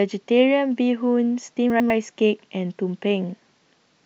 Vegetarian Bee Hoon Steamed Rice Cake and Tumpeng